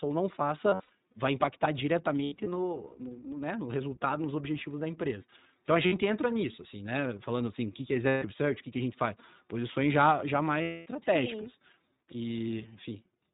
ou não faça, vai impactar diretamente no, no, né, no resultado, nos objetivos da empresa. Então a gente entra nisso, assim, né? Falando assim, o que, que é executive search, o que, que a gente faz? Posições já, já mais estratégicas. Sim. E, enfim.